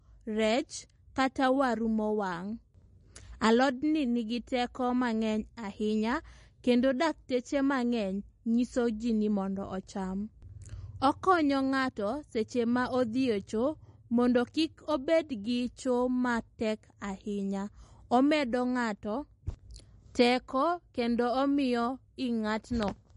rech, kata waru mowang'. Alodni nigi teko mang'eny ahinya kendo dakteche mang'eny nyisoji mondo ocham. Okonyo ng'ato seche ma odhi e cho mondo kik obed gi cho matek ahinya. Omedo ng'ato teko kendo omiyo i ng'atno